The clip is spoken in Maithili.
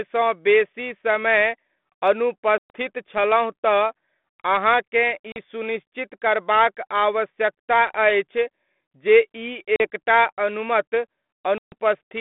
बेसी समय अनुपस्थित छलहु तँ अहाँकेँ ई सुनिश्चित करबाक आवश्यकता अछि जे ई एक टा अनुमत अनुपस्थिति